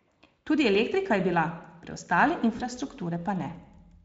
Tudi elektrika je bila, preostale infrastrukture pa ne.